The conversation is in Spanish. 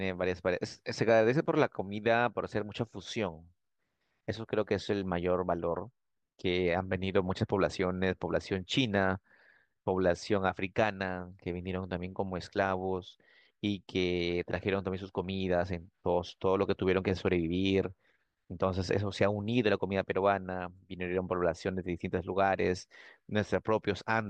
varias... vari- es- se agradece por la comida, por hacer mucha fusión. Eso creo que es el mayor valor que han venido muchas poblaciones, población china, población africana, que vinieron también como esclavos y que trajeron también sus comidas, en todos, todo lo que tuvieron que sobrevivir. Entonces eso se ha unido a la comida peruana, vinieron poblaciones de distintos lugares, nuestros propios Andes